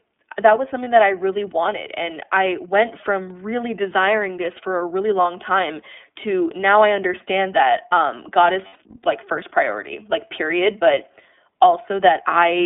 that was something that I really wanted. And I went from really desiring this for a really long time to now I understand that um, God is like first priority, like period. But also that I